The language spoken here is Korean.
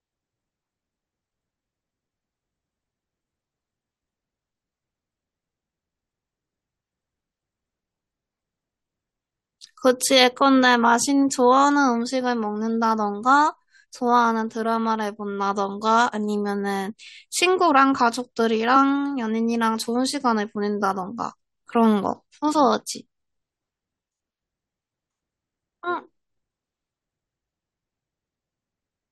그치, 예컨대 마신 좋아하는 음식을 먹는다던가, 좋아하는 드라마를 본다던가, 아니면은 친구랑 가족들이랑 연인이랑 좋은 시간을 보낸다던가, 그런 거. 소소하지. 응,